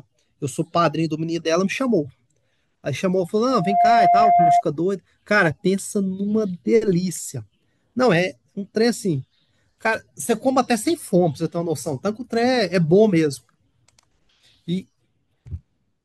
eu sou padrinho do menino dela, me chamou. Aí chamou, falou, não, vem cá e tal, como eu fica doido. Cara, pensa numa delícia. Não, é um trem assim. Cara, você come até sem fome, pra você ter uma noção. Tanto que o trem é, é bom mesmo. E,